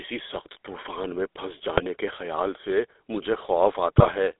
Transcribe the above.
کسی سخت طوفان میں پھنس جانے کے خیال سے مجھے خوف آتا ہے۔